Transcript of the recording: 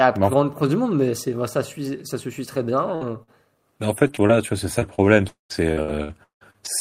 la plus grande prose du monde, mais c'est, ça, ça se suit très bien. Mais en fait, voilà, tu vois, c'est ça le problème, c'est. Euh,